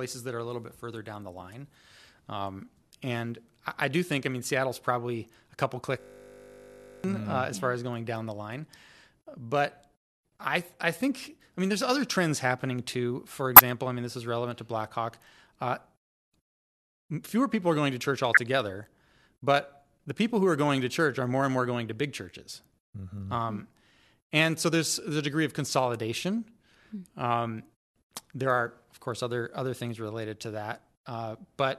places that are a little bit further down the line. Um, and I, do think, I mean, Seattle's probably a couple clicks uh, mm-hmm. uh, as far as going down the line. But I, I think, I mean, there's other trends happening too. For example, I mean, this is relevant to Blackhawk. Uh, fewer people are going to church altogether but the people who are going to church are more and more going to big churches. Mm-hmm. Um, and so there's, there's a degree of consolidation. Hmm. Um, there are, of course, other, other things related to that. Uh, but